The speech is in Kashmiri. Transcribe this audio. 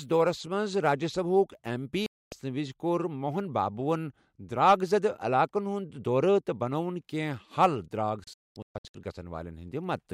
دورَس منٛز راجیہ سبھا ہُک ایم پی آسنہٕ وِز کوٚر موہن بابون درٚاک زدٕ علاقن ہُنٛد دورٕ تہٕ بَنٲوِن کینٛہہ حل درٚاگہٕ سۭتۍ متٲثر گژھن والٮ۪ن ہنٛد مدتہٕ